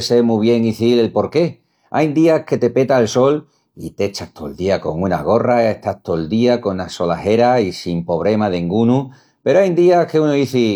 sé mu bien izil el porqué. Ain días que te peta el sol i t'echas tol día i con una gorra estás tol día cola solajera i sin pobrema dengunu peru ain días que unu izi: